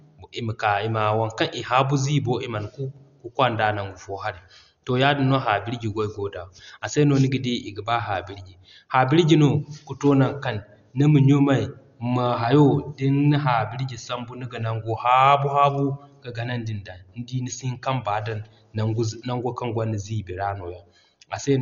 Ima ka ima waŋ kaŋ i haabu i man ku ka konda nangu fo haray. To yaadin no haabirji goy goo da. A se no niga di i ga ba haabirji. Haabirji no kato naŋ kaŋ nima ɲumay ma hayo din na haabirji sambu niga nango haabu haabu ka ganandin da. Nidi ni sin kiŋ kamba dan nangu nango kaŋ gonda ziibi ra nooya. A se